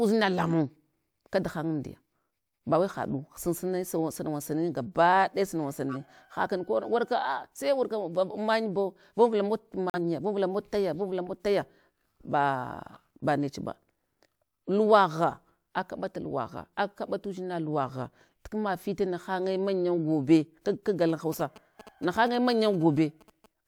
udina lamunye kada han amdiya, bawai hachi susunayi sawa sunawa sunayin gabaɗaya sunawa sunayin harkun kor warka aa sai warka nbu manya bo vavla mot tmanyiya, vanvula mot taya vanvula mot taya. Ba ba nech ba, luwagha akaɓat tudzina luwagha tkma fit nahanye manyan gobe kag kaga la hausa nahanye manyan gobe,